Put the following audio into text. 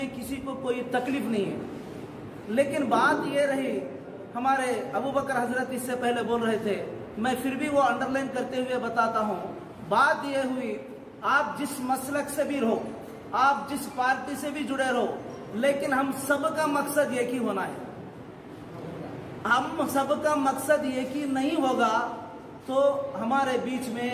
में किसी को कोई तकलीफ नहीं है लेकिन बात यह रही हमारे अबू बकर हजरत इससे पहले बोल रहे थे मैं फिर भी वो अंडरलाइन करते हुए बताता हूँ बात यह हुई आप जिस मसलक से भी रहो आप जिस पार्टी से भी जुड़े रहो लेकिन हम सब का मकसद एक ही होना है हम सब का मकसद एक ही नहीं होगा तो हमारे बीच